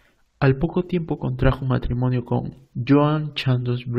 Al poco tiempo contrajo matrimonio con Joan Chandos